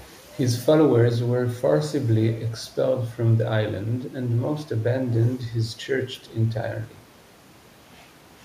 His followers were forcibly expelled from the island, and most abandoned his church entirely.